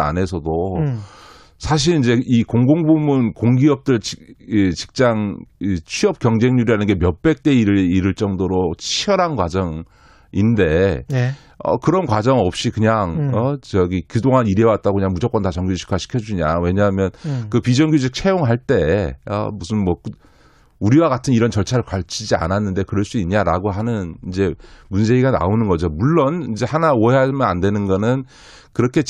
안에서도 음. 사실 이제 이 공공부문 공기업들 직장 취업 경쟁률이라는 게 몇백 대 일을 이룰 정도로 치열한 과정인데 네. 어, 그런 과정 없이 그냥 음. 어 저기 그동안 일해왔다고 그냥 무조건 다 정규직화 시켜주냐 왜냐하면 음. 그 비정규직 채용할 때 어, 무슨 뭐 우리와 같은 이런 절차를 걸치지 않았는데 그럴 수 있냐라고 하는 이제 문제가 나오는 거죠. 물론 이제 하나 오해하면 안 되는 거는 그렇게